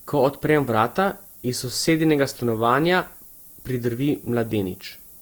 Ko odprem vrata, iz sosedinega stanovanja pridrvi mladenič.